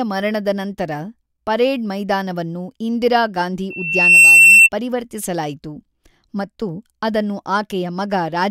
ಮರಣದ ನಂತರ, ಪರೇಡ್ ಮೈದಾನವನ್ನು ಇಂದಿರಾ ಗಾಂಧಿ ಉದ್ಯಾನವಾಗಿ ಪರಿವರ್ತಿಸಲಾಯಿತು ಮತ್ತು ಅದನ್ನು ಆಕೆಯ ಮಗ